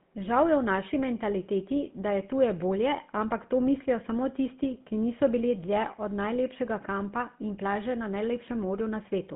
Žal je v naši mentaliteti, da je tuje bolje, ampak to mislijo samo tisti, ki niso bili dlje od najlepšega kampa in plaže na najlepšem morju na svetu.